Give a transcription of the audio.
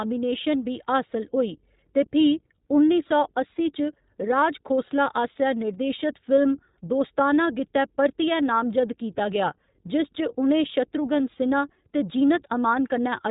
nomination बी हासल होई ते फ्ही उन्नी सौ अस्सी च राज खोसला आसेआ निर्देशत फिल्म दोस्ताना गित्तै परतियै नामजद्द कीता गेआ, जिस च उ'नें शत्रुघ्न सिन्हा ते जीनत अमान कन्नै